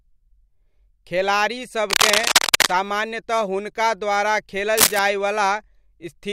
खेलाड़ीसबकेँ सामान्यतः हुनका द्वारा खेलल जाइवला